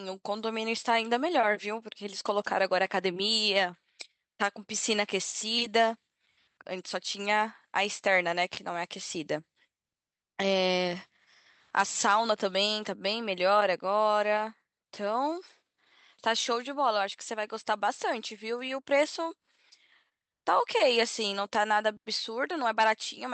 o condomínio está ainda melhor, viu? Porque eles colocaram agora academia, tá com piscina aquecida. Antes só tinha a externa, né? Que não é aquecida. É, a sauna também tá bem melhor agora. Então, tá show de bola. Eu acho que você vai gostar bastante, viu? E o preço Tá ok, assim, não tá nada absurdo, não é baratinho,